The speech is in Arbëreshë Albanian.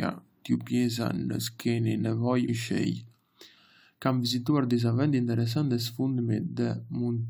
t'ju pyesja nëse keni nevojë këshillë. Kam vizituar disa vende interesante së fundmi dhe mund